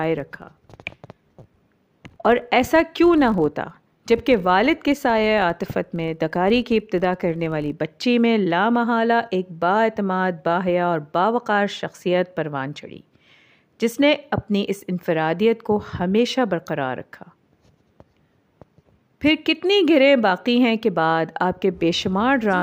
रखा और ऐसा क्यों ना होता जबकि वालद के साय आतफत में दकारी की इब्तदा करने वाली बच्ची में लामहला एक बातमाद बाहया और बावकार शख्सियत परवान चढ़ी जिसने अपनी इस इनफरादियत को हमेशा बरकरार रखा फिर कितनी गिरे बाकी हैं के बाद आपके बेशुमार